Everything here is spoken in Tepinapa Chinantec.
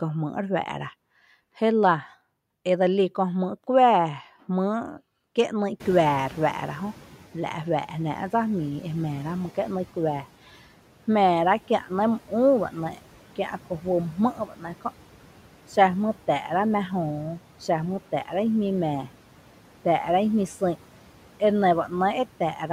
juⱥⱥ’ra, jélⱥ edselí köö jmýy’ kuⱥⱥ jmýy’ kié’e ‘nýy’ kuⱥⱥ re juⱥⱥ’ra jö, la’ juⱥⱥ’ra’ jnⱥⱥ’ dsa jmíi e jmⱥⱥ ra’ jmýy’ kié’e ‘nýy’ kuⱥⱥ, jmⱥⱥ ra’ kiä’ mý üú ba ‘nɇɇɇ’ kiä’ kajuý mýjmý’ bá ‘nɇɇɇ’ ko’ xá jmýy tⱥⱥ’rá’ mⱥ jöö, xa jmýy tⱥⱥ’rá’ ijmí mⱥⱥ, tⱥⱥ’rá’ ijmí xïí’ enɇba nɇɇ’ tⱥⱥ’rá’